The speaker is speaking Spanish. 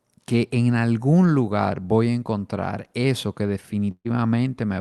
que en algún lugar voy a encontrar eso que definitivamente me